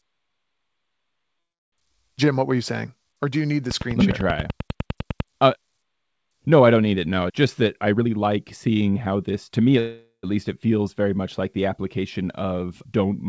Jim, what were you saying? Or do you need the screen Let share? Let me try. Uh, no, I don't need it. No, just that I really like seeing how this, to me at least, it feels very much like the application of don't